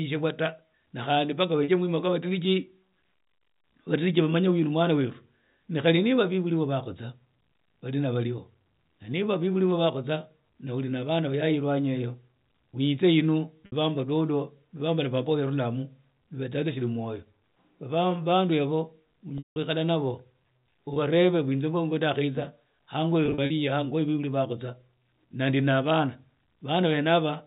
khushebwa da khandi mpaka wige mwima khwa badiriji badiriji bamanye uyu ni mwna weru na khali niba bebuli bobo bakhosana balina bali ho na niba bebuli bobo bakhosana na uli nab ana bayaye elwanyi eyo witse yinu lubambo lwolwo lubambo lwa baba wowo ya rhula mu rushili mwoyo bandu yabo unyala khwikhala nabo ubarebe inze khu ndakhitsa hango heru hali yaha na bebuli bakhosana nan di na bana bana bene haba